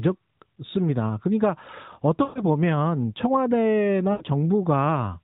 습니다. 그러니까 어떻게 보면 청와대나 정부가